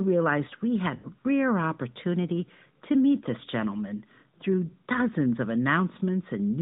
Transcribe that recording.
realized we had a rare opportunity to meet this gentleman through dozens of announcements and